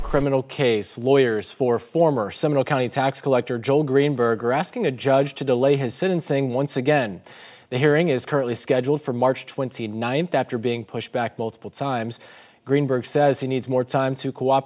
criminal case. Lawyers for former Seminole County tax collector Joel Greenberg are asking a judge to delay his sentencing once again. The hearing is currently scheduled for March 29th after being pushed back multiple times. Greenberg says he needs more time to cooperate